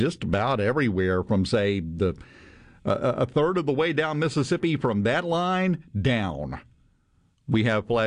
just about everywhere from, say, the uh, a third of the way down Mississippi from that line down. We have flash